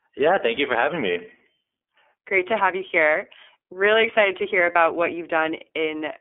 Yeah, thank you for having me. Great to have you here. Really excited to hear about what you've done in